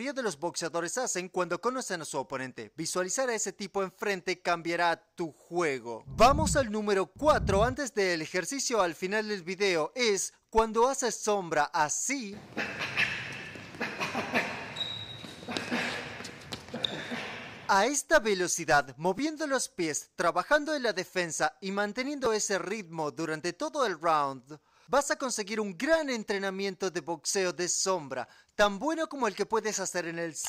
de los boxeadores hacen cuando conocen a su oponente. Visualizar a ese tipo enfrente cambiará tu juego. Vamos al número 4 antes del ejercicio al final del video es cuando haces sombra así... A esta velocidad, moviendo los pies, trabajando en la defensa y manteniendo ese ritmo durante todo el round, vas a conseguir un gran entrenamiento de boxeo de sombra. Tan bueno como el que puedes hacer en el